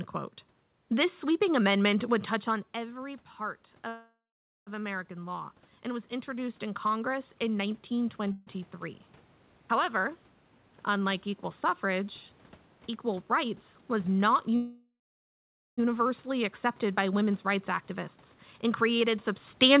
quote. This sweeping amendment would touch on every part of American law and was introduced in Congress in 1923. However, unlike equal suffrage, equal rights was not universally accepted by women's rights activists and created substantial